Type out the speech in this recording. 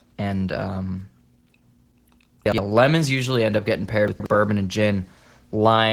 And um, yeah, lemons usually end up getting paired with bourbon and gin, limes